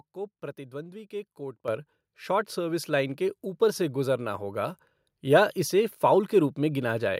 को प्रतिद्वंद्वी के कोर्ट पर शॉर्ट सर्विस लाइन के ऊपर से गुजरना होगा या इस फ़ाउल के रूप में गिना